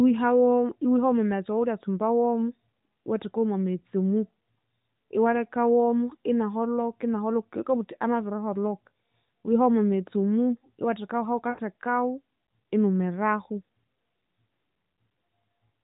iwihawo iwiha womwa maghetse awawulyatsumba womo iwatheka womwamaghetse omuhu iwalheka womo inaholhoka, inaholhoka, wukabughuthi amabiriholhoka iwiha womwamaghetse omuhu iwathekawo ahawukathekawo, inumirahu